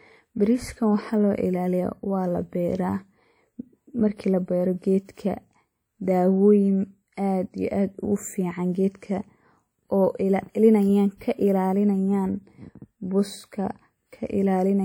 bariska waxa loilaliya walabera marki labero gedka, dawoyin aad iyo aad ufican gedka oo kailaliyan buska iyo